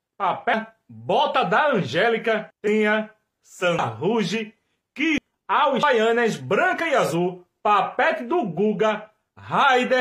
Papete Bota da Angélica, Luizinha, Sandália Ruge, All Havaianas Branca e Azul, Papete do Guga, Raider,